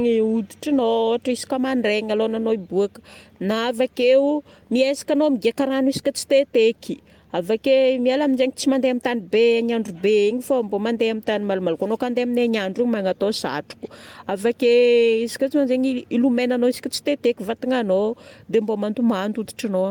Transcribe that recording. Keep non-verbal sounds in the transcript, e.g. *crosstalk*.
hoditrinao ohatra hoe isaka mandraigny alohan'ny anao hiboaka na avakeo miezaka anao migaka rano isaka tsiteteky. Avake miala amin'izay- tsy mandeha amin'ny tany be hainandro be igny fô mba mandeha amin'ny tany malomaloka. Anao ka handeha amin'ny hainandro igny magnatao satroka. Avake izy koa tsy *unintelligible* ilomegnanao isaka tsiteteka vatagnanao dia mba mandomando hoditrinao